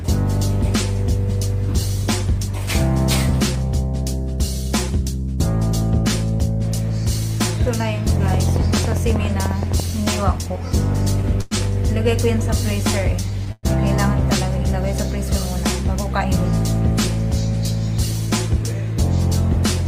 Ito na yun guys, sashimi na hiniwa ko. Ilagay ko yan sa freezer eh. Kailangan talaga ilagay sa freezer muna bago kainin.